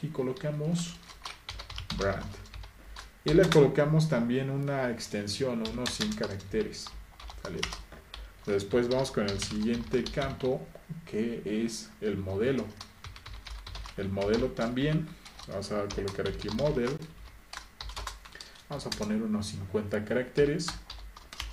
colocamos brand. Y le colocamos también una extensión, unos sin caracteres. Después vamos con el siguiente campo que es el modelo. El modelo también, vamos a colocar aquí model Vamos a poner unos 50 caracteres.